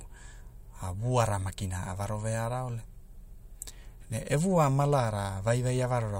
a- vuara makina a varo ve ara ole, ne e vua malara vaivai a varora